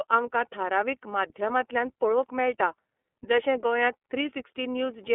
आमकां थारावीक माध्यमांतल्यान पळोवंक मेळटा, जशें गोंयांत थ्री सिक्सटी न्यूज जें